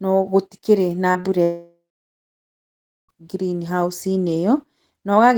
gũtikĩrĩ na mbura green house inĩ ĩo no